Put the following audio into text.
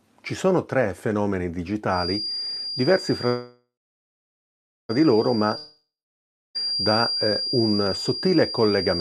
Ci sono tre fenomeni digitali, diversi fra di loro ma da eh, un sottile collegamento.